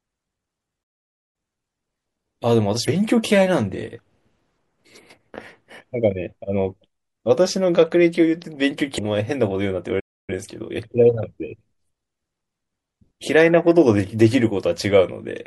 あ、でも私勉強嫌いなんで、なんかね、あの、私の学歴を言って勉強嫌お前変なこと言うなって言われるんですけど、いや、嫌いなんで。嫌いなこととでき、できることは違うので。